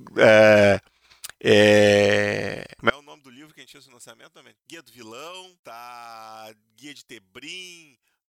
é, é... Como é o nome do livro que a gente fez no lançamento também? Guia do Vilão, tá? Guia de Tebrim,